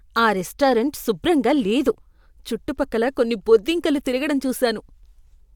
ఆ రెస్టారెంట్ శుభ్రంగా లేదు, చుట్టుపక్కల కొన్ని బొద్దింకలు తిరగడం చూశాను.